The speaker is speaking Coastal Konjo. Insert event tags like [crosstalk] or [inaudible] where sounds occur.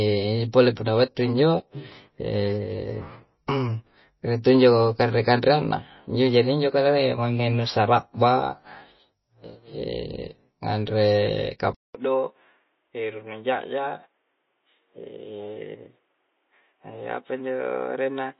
injo pole punna battu njo, [hesitation] rie' to injo kanre-kanreangna. Jari injo ka nu lohe mange, nu sarabba, [hesitation] nganre kampo'do' e rurung ja'ja. [hesitation] apa injo arenna?